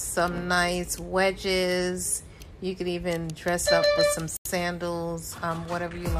some nice wedges you could even dress up with some sandals um, whatever you